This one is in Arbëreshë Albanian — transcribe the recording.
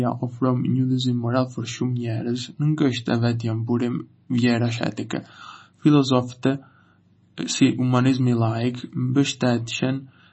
ofron një udhëzim moral për shumë njerëz, ngë është e vetmja burim vlerash etike. Filozofitë si humanizmi laik mbështesin